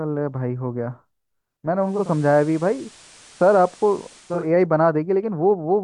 ले भाई हो गया मैंने उनको समझाया भी भाई सर आपको चलो एआई बना देगी लेकिन वो वो